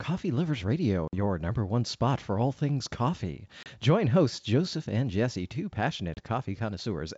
Coffee Lovers Radio, your number one spot for all things coffee. Join hosts Joseph and Jesse, two passionate coffee connoisseurs,